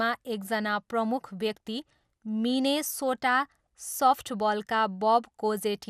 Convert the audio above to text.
एकजना प्रमुख व्यक्ति मिनेसोटा सफ्टबलका बब कोजेटिन